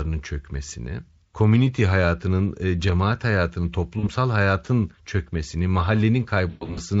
çökmesini, community hayatının, cemaat hayatının, toplumsal hayatın çökmesini, mahallenin kaybolmasını